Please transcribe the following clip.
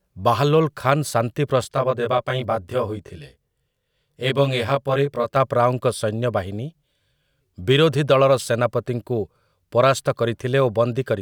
ବାହ୍‌ଲୋଲ୍ ଖାନ୍ ଶାନ୍ତି ପ୍ରସ୍ତାବ ଦେବାପାଇଁ ବାଧ୍ୟ ହୋଇଥିଲେ, ଏବଂ ଏହାପରେ ପ୍ରତାପ ରାଓଙ୍କ ସୈନ୍ୟବାହିନୀ ବିରୋଧୀ ଦଳର ସେନାପତିଙ୍କୁ ପରାସ୍ତ କରିଥିଲେ ଓ ବନ୍ଦୀ